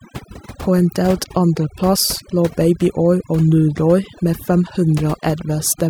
På en delt andreplass lå "Babyoil" og "Noroil" med 511